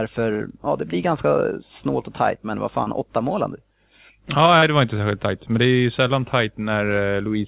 varför, ja det blir ganska snålt och tajt, men vad fan, åtta mål Ja, nej, det var inte särskilt tajt. Men det är ju sällan tajt när eh, Luis